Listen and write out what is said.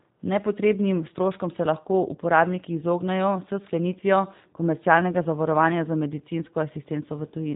Nepotrebnim stroškom se lahko uporabniki izognejo s sklenitvijo komercialnega zavarovanja z medicinsko asistenco v tujini.